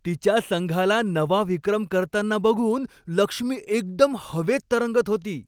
तिच्या संघाला नवा विक्रम करताना बघून लक्ष्मी एकदम हवेत तरंगत होती.